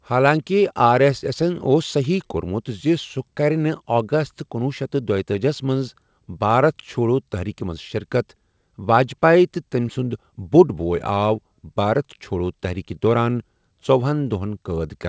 حالانٛکہِ R S اٮ۪سن اوس صحیٖح کوٚرمُت زِ سُہ کرِ نہٕ اگست کنُوُہ شیتھ تہٕ دۄتأجِہس منٛز بھارت چھوڈو تحریكہِ منز شركتھَ، واجپایی تہٕ تٔمہِ سُنٛد بوٚڑ بوے آو بھارت چھوڈو تحریكہِ دوران ژۄَہن دۄہن قٲد